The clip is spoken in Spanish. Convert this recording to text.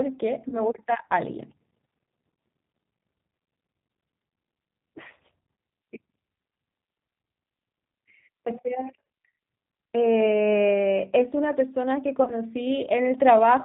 porque gusta alguien. O sea, eh, es una persona que conocí en el trabajo